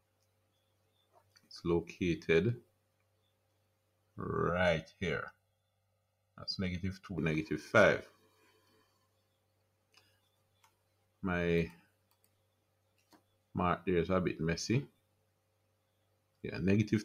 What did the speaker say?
it's located right here that's negative 2 negative 5 my mark there is a bit messy yeah negative